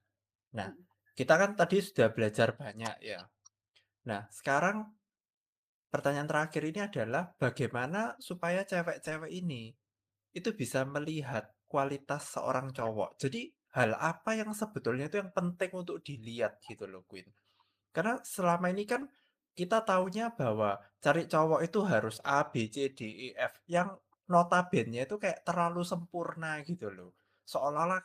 Nah, kita kan tadi sudah belajar banyak ya. Nah, sekarang pertanyaan terakhir ini adalah bagaimana supaya cewek-cewek ini itu bisa melihat kualitas seorang cowok. Jadi, hal apa yang sebetulnya itu yang penting untuk dilihat gitu loh, Queen. Karena selama ini kan kita taunya bahwa cari cowok itu harus A, B, C, D, E, F yang notabene itu kayak terlalu sempurna gitu loh. Seolah-olah